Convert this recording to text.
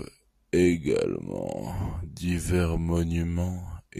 également divers monuments